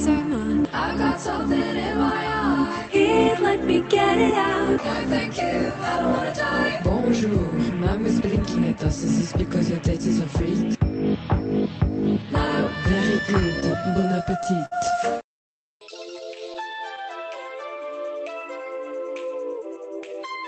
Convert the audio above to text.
so much? I've got something in my eye He'd let me get it out No thank you, I don't wanna die Bonjour, mom is blinking at us Is this because your date is a freak? No, very good, bon appetit